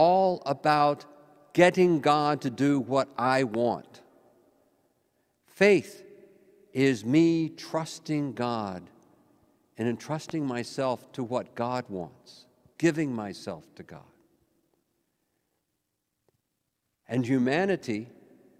all about getting God to do what I want. Faith is me trusting God and entrusting myself to what God wants, giving myself to God. And humanity,